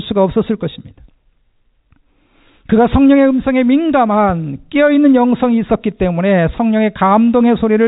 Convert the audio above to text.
수가 없었을 것입니다. 그가 성령의 음성에 민감한 깨어있는 영성이 있었기 때문에 성령의 감동의 소리를